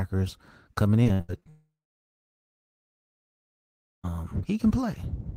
coming in. But um, he can play.